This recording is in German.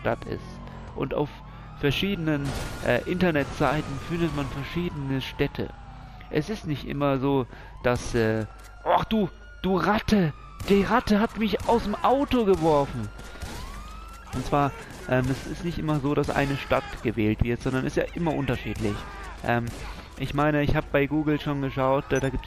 Stadt ist. Und auf verschiedenen äh, Internetseiten findet man verschiedene Städte. Es ist nicht immer so, dass, äh, du, du Ratte, die Ratte hat mich aus dem Auto geworfen. Und zwar, ähm, es ist nicht immer so, dass eine Stadt gewählt wird, sondern ist ja immer unterschiedlich. Ähm, ich meine, ich habe bei Google schon geschaut, äh, da, da gibt